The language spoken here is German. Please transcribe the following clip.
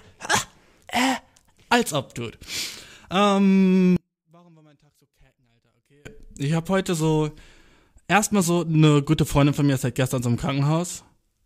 ha, äh, als ob, Dude. Ähm, warum war mein Tag so kacken, Alter? Okay, ich habe heute so erstmal so eine gute Freundin von mir ist seit gestern so im Krankenhaus.